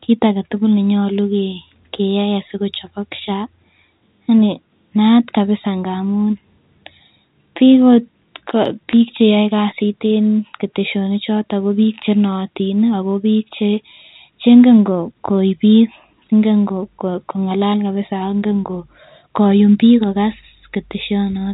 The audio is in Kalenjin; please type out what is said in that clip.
kiit agetugul nenyolu keyai asikochobok SHA, naat kabisa ng'amun biik ot cheyoe kasit en ketesyonik choton ko biik chenootin ako biik chengen koib biik, ingen kong'alal kabisa ak ingen koyum biik kogas ketesyonoto.